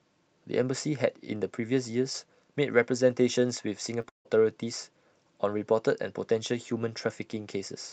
the embassy had in the previous years made representations with Singapore authorities on reported and potential human trafficking cases